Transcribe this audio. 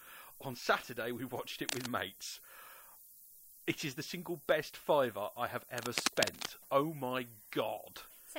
On Saturday, we watched it with mates. It is the single best fiver I have ever spent. Oh my god. So